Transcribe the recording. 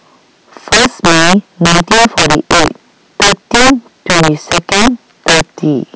First May nineteen forty eight thirteen twenty Second thirty